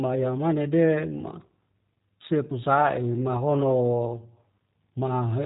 mayamane de ma sepu sa'i mahono mah